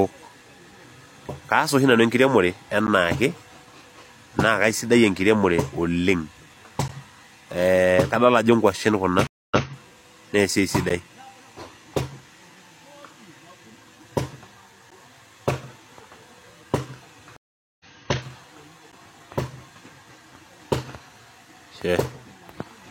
Kaas ooshi naanu enkiremore enaake, naa kaisidai enkiremore oleng'.Eeh kadol aajo inkuashn kuuna naa esii sidai.